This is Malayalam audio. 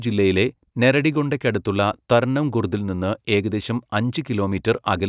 ജില്ലയിലെ നെറെഡിഗൊണ്ടയ്ക്കടുത്തുള്ള തർനം ഖുർദിൽ നിന്ന് ഏകദേശം അഞ്ച് കിലോമീറ്റർ